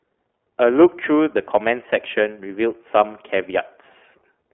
a look through the comments section revealed some caveats